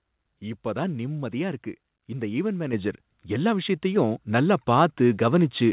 இப்பதான் நிம்மதியா இருக்கு! இந்த ஈவென்ட் மேனேஜர் எல்லா விஷயத்தையும் நல்லா பார்த்து கவனிச்சு